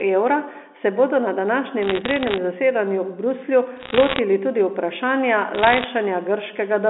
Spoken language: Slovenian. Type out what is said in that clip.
evra se bodo na današnjem izrednem zasedanju v Bruslju lotili tudi vprašanja lajšanja grškega